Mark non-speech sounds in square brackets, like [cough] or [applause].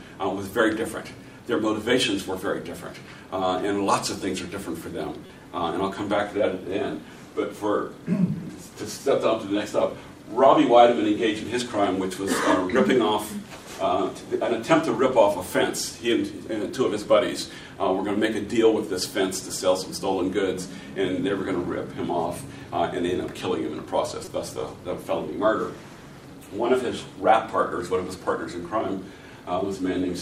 uh, was very different. Their motivations were very different, uh, and lots of things are different for them. Uh, and I'll come back to that at the end. But for [clears throat] to step down to the next stop, Robbie Weideman engaged in his crime, which was uh, ripping off uh, an attempt to rip off a fence. He and, and two of his buddies uh, were going to make a deal with this fence to sell some stolen goods, and they were going to rip him off, uh, and they ended up killing him in the process, thus the, the felony murder one of his rap partners, one of his partners in crime, uh, was a man named